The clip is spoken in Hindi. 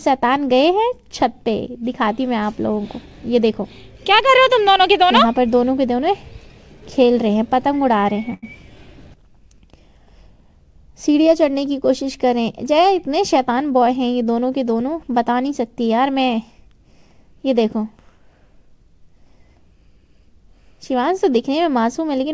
शैतान गए हैं छत पे दिखाती मैं आप लोगों को ये देखो क्या कर रहे हो तुम दोनों के दोनों यहाँ पर दोनों के दोनों खेल रहे हैं पतंग उड़ा रहे हैं सीढ़ियाँ चढ़ने की कोशिश करें जय इतने शैतान बॉय हैं ये दोनों के दोनों बता नहीं सकती यार मैं ये देखो शिवान तो दिखने में मासूम है लेकिन